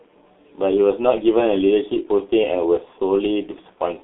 but he was not given a leadership posting and was sorely disappointed